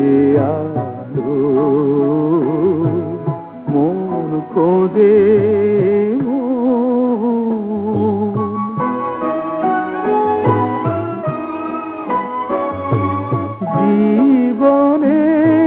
আলো মন খোঁজে